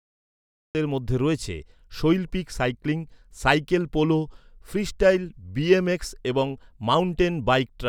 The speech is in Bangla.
সাইক্লিং মধ্যে রয়েছে শৈল্পিক cycling, cycle polo, freestyle BMX এবং মাউন্টেন বাইক